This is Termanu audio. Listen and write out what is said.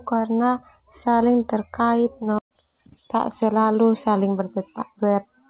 karna saling terkait no ta selalu saling